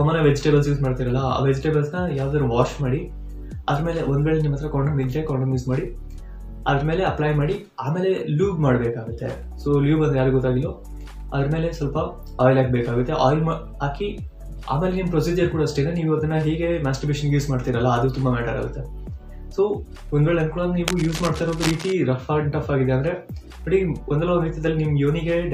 common vegetables use ಮಾಡ್ತಿರಲ್ಲ ಆ ವೆಜಿಟೇಬಲ್ಸ್ನ ಯಾವುದಾದ್ರು ವಾಶ್ ಮಾಡಿ ಮೇಲೆ ಒಂದು ವೇಳೆ ನಿಮ್ಮ ಹತ್ರ ಕಾಂಡಮ್ ಇದ್ದರೆ ಕಾಂಡಮ್ ಯೂಸ್ ಮಾಡಿ ಅದ್ರ ಮೇಲೆ ಅಪ್ಲೈ ಮಾಡಿ ಆಮೇಲೆ ಲೂಬ್ ಮಾಡಬೇಕಾಗುತ್ತೆ ಸೊ ಲೂಬ್ ಅಂದರೆ ಯಾರಿಗೂ ಗೊತ್ತಾಗಿಲ್ಲೋ ಅದ್ರ ಮೇಲೆ ಸ್ವಲ್ಪ ಆಯಿಲ್ ಹಾಕಬೇಕಾಗುತ್ತೆ ಆಯಿಲ್ ಹಾಕಿ ಆಮೇಲೆ ನಿಮ್ಮ ಪ್ರೊಸೀಜರ್ ಕೂಡ ಅಷ್ಟೇ ನೀವು ಅದನ್ನು ಹೀಗೆ ಮ್ಯಾಸ್ಟಿಬೇಷನ್ಗೆ ಯೂಸ್ ಮಾಡ್ತೀರಲ್ಲ ಅದು ತುಂಬ ಮ್ಯಾಟರ್ ಆಗುತ್ತೆ ಸೊ ಒಂದು ವೇಳೆ ಅನ್ಕೊಳ್ಳೋದು ನೀವು ಯೂಸ್ ಮಾಡ್ತಾ ಇರೋದು ರೀತಿ ರಫ್ ಆ್ಯಂಡ್ ಟಫ್ ಆಗಿದೆ ಅಂದರೆ ಬಟ್ ಒಂದಲ್ಲ ಒಂದು ರೀತಿಯಲ್ಲಿ ನಿಮ್ಮ ಯೋನಿಗೆ